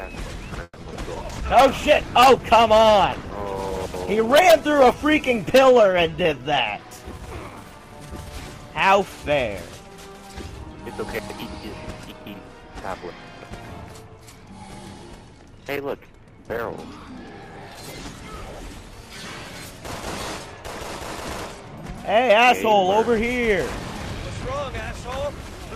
Oh shit! Oh, come on! Oh. He ran through a freaking pillar and did that! How fair. It's okay. Eat his tablet. Hey, look. Barrels. Hey, asshole, hey, over here! What's wrong, asshole?